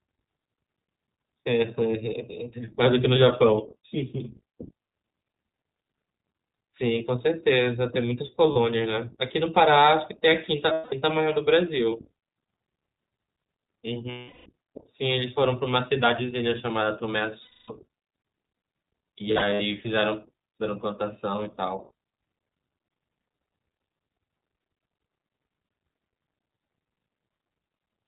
Mais do que no Japão. Sim, com certeza. Tem muitas colônias, né? Aqui no Pará, acho que tem a quinta, quinta maior do Brasil. Uhum. Sim, eles foram para uma cidadezinha chamada Tomé-Açu. E aí fizeram, fizeram plantação e tal.